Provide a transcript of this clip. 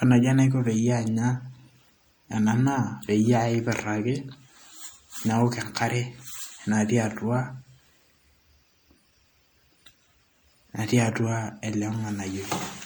naji enaiko peyie anya ena naa peyie aiperr ake nawok enkare natii atua natii atua ele ng'anayioi.